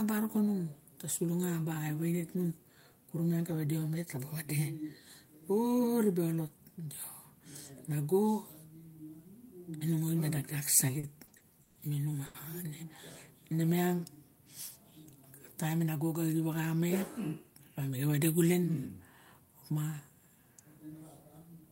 a barok kanung, ta sulunga ba e vane tung, kure miang ke ve deo, ne taba vade o. E ribe a lot, nago inung ma dakdak saxit ine miang taim e nago ga xip oxa imet, me vade xulen. Ma